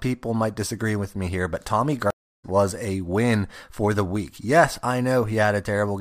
people might disagree with me here, but Tommy Greiss was a win for the week. Yes, I know he had a terrible